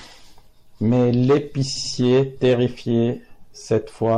Mais l’épicier, terrifié cette fois,